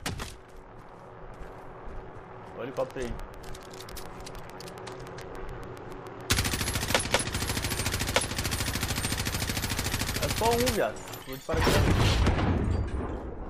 Olha o helicóptero aí. É só um, viado. Vou de aqui.